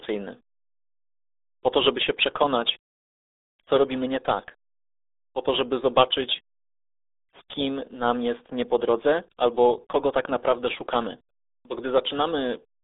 rekrutacyjny. Po to, żeby się przekonać, co robimy nie tak. Po to, żeby zobaczyć, z kim nam jest nie po drodze albo kogo tak naprawdę szukamy. Bo gdy zaczynamy